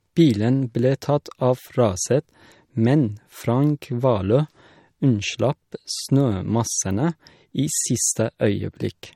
Bilen ble tatt av raset, men Frank Valø unnslapp snømassene i siste øyeblikk.